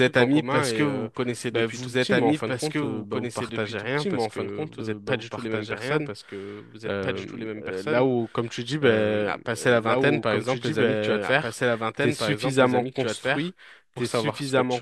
trucs en commun. Et euh, bah, vous êtes amis parce que vous vous connaissez depuis tout petit, mais en fin de compte, euh, bah, vous partagez rien parce que vous n'êtes pas du tout les mêmes personnes. Euh, euh, là où, comme tu dis, ben, passer la vingtaine, par exemple, les amis que tu vas te faire, t'es suffisamment construit pour savoir ce que tu